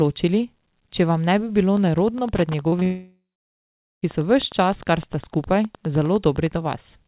ločili, če vam ne bi bilo nerodno pred njegovimi ki so ves čas, kar sta skupaj, zelo dobri do vas.